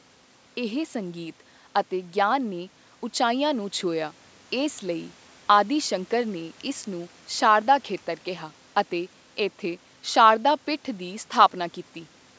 ਇਹੀ ਸੰਗੀਤ ਅਤੇ ਗਿਆਨ ਨੇ ਉਚਾਈਆਂ ਨੂੰ ਛੁਇਆ ਇਸ ਲਈ ਆਦਿਸ਼ੰਕਰ ਨੇ ਇਸ ਨੂੰ ਸ਼ਾਰਦਾ ਖੇਤਰ ਕਿਹਾ ਅਤੇ ਇੱਥੇ ਸ਼ਾਰਦਾ ਪੀਠ ਦੀ ਸਥਾਪਨਾ ਕੀਤੀ।